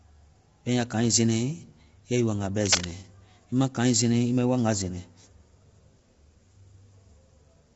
Bɛma ya kaŋɛ zɛnɛe, ya ii waŋga pɛ zɛnɛ. Iima kaŋɛ zɛnɛe, ii ma ii waŋga zɛnɛ.